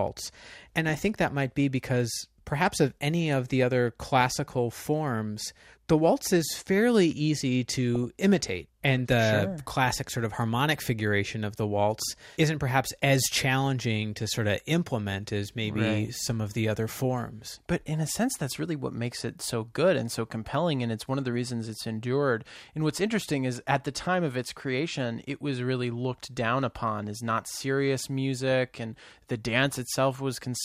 waltz. And I think that might be because perhaps of any of the other classical forms, the waltz is fairly easy to imitate and the sure. classic sort of harmonic figuration of the waltz isn't perhaps as challenging to sort of implement as maybe right. some of the other forms. But in a sense, that's really what makes it so good and so compelling. And it's one of the reasons it's endured. And what's interesting is at the time of its creation, it was really looked down upon as not serious music. And the dance itself was